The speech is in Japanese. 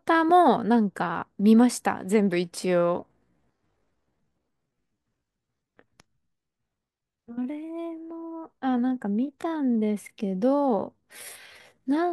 ターもなんか見ました。全部一応。それも、あ、なんか見たんですけど、な